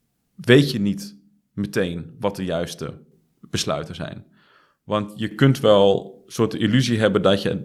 weet je niet meteen wat de juiste besluiten zijn. Want je kunt wel een soort illusie hebben dat je